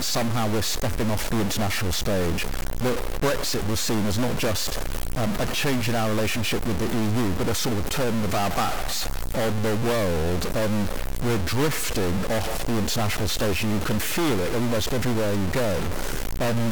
somehow we're stepping off the international stage. That Brexit was seen as not just um, a change in our relationship with the EU, but a sort of turning of our backs on the world. And we're drifting off the international stage. You can feel it almost everywhere you go. And